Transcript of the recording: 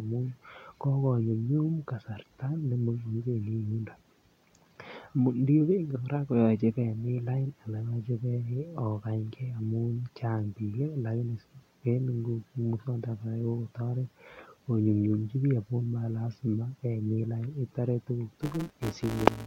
amun kogonyum nyum kasarta nemokibendi yuniton iniwe benki kora koyoche ibemin lain ak ogany ge amun Chang bik lakini en nguni moswoknatet ab kasari ko kotoret konyumnyumchi bik ago mako lazima kemin lainit itore tuguk tugul en simoingung